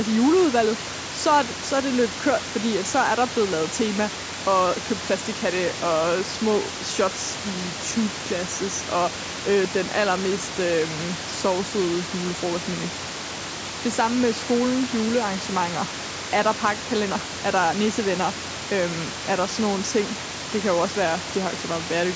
i juleudvalget, så er det, så er det løb kørt, fordi at så er der blevet lavet tema og købt plastikhatte og små shots i tube glasses og øh, den allermest øh, sovsede julefrokostmenu. Det samme med skolens julearrangementer. Er der pakkekalender? Er der nissevenner? Øhm, er der sådan nogle ting? Det kan jo også være, det har jo ikke så meget med bæredygtighed